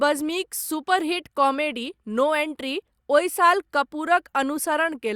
बज्मीक super hit comedy, no entry, ओहि साल कपूरक अनुसरण